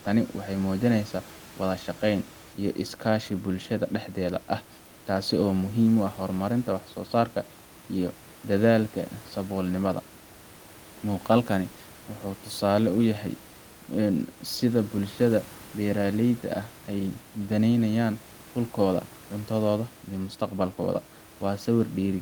Tani waxay muujinaysaa wada shaqeyn iyo is-kaashi bulshada dhexdeeda ah, taasoo muhiim u ah horumarinta wax soosaarka iyo la dadaalka saboolnimada. Muuqaalkani waa tusaale cad oo muujinaya sida bulshada beeraleyda ah ay u daneynayaan dhulkooda, cuntohooda, iyo mustaqbalkooda. Waa sawir